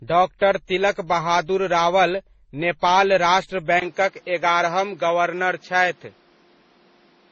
डा. तिलक बहादुर रावल नेपाल राष्ट्र बैङ्कक एगारहम गवर्नर छथि।